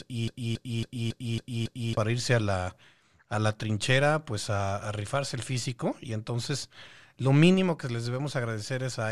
para irse a la, a la trinchera, pues a, rifarse el físico y entonces lo mínimo que les debemos agradecer es a